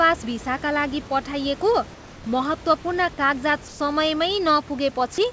भिसाका लागि पठाइएको महत्त्वपूर्ण कागजात समयमै नपुगेपछि